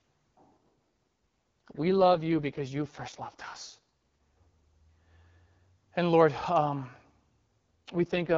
We love you because you first loved us. And Lord, um, we think